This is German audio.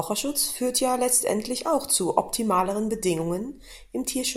Verbraucherschutz führt ja letztendlich auch zu optimaleren Bedingungen im